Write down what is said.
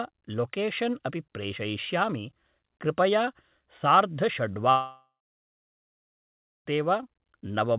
location अपि प्रेषयिष्यामि कृपया सार्धषड्वादने वा